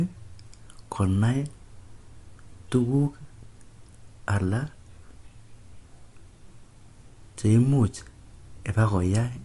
konai tukuk alak cheimuch ibakoyai